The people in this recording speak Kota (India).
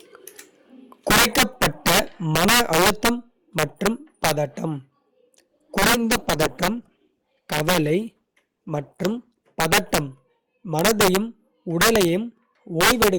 குறைக்கப்பட்ட மன அழுத்தம் மற்றும் பதட்டம்: குறைந்த பதற்றம், கவலை மற்றும் பதட்டம், மனதையும் உடலையும் ஓய்வெடுக்க